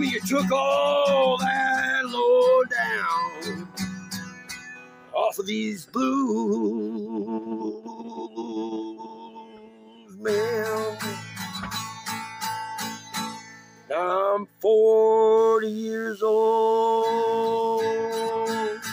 and you took all that load down off of these blues, man. I'm 40 years old.